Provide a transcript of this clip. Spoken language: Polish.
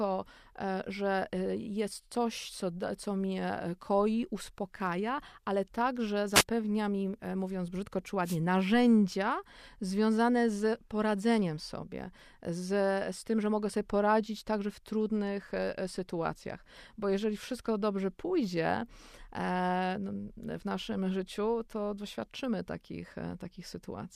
e, że e, jest coś, co, co mnie e, koi, uspokaja, ale także zapewnia mi, mówiąc brzydko czy ładnie, narzędzia związane z poradzeniem sobie, z, z tym, że mogę sobie poradzić także w trudnych sytuacjach. Bo jeżeli wszystko dobrze pójdzie w naszym życiu, to doświadczymy takich, takich sytuacji.